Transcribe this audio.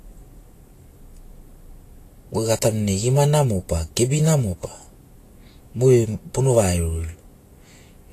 goi gatamu ne gima namo ba gebi namo ba mogeri bono vaga aerori